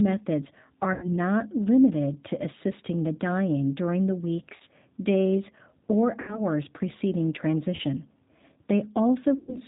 methods are not limited to assisting the dying during the weeks, days, or hours preceding transition. They also concern